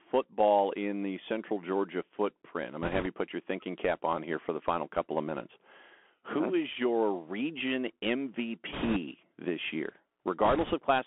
football in the Central Georgia footprint, I'm going to have you put your thinking cap on here for the final couple of minutes. Who is your region MVP this year? Regardless of